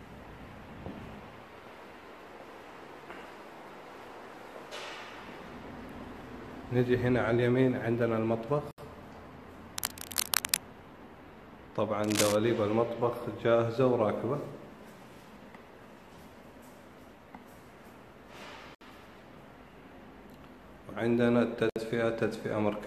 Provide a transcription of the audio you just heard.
نجي هنا على اليمين عندنا المطبخ طبعا دواليب المطبخ جاهزة وراكبة وعندنا التدفئة تدفئة